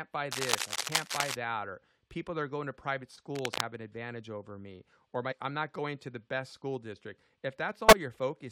buy this. I can't buy that. Or people that are going to private schools have an advantage over me. Or my I'm not going to the best school district. If that's all you're focusing